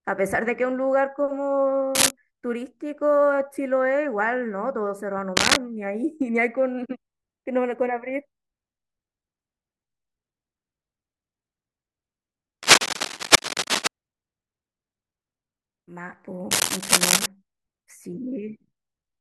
A pesar de que un lugar como turístico, Chiloé, igual, ¿no? Todo cerrado nomás, ni ahí, ni hay con, que no, con abrir. Más, po, mucho más. Sí.